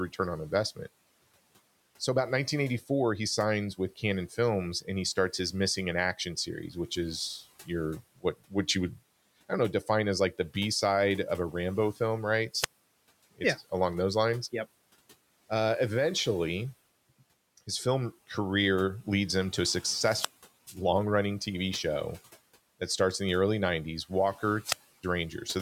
return on investment. So about 1984, he signs with Canon Films and he starts his Missing in Action series, which is your what what you would I don't know define as like the B side of a Rambo film, right? it's yeah. along those lines. Yep. Uh, eventually, his film career leads him to a successful long running TV show that starts in the early 90s, Walker Rangers. So